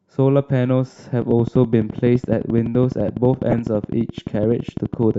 solar panels have also been placed at windows at both ends of each carriage to cool the